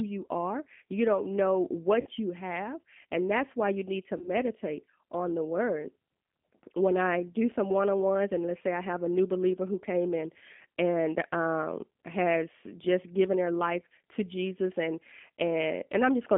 you are. You don't know what you have. And that's why you need to meditate on the word when I do some one-on-ones and let's say I have a new believer who came in and um, has just given their life to Jesus and and and I'm just going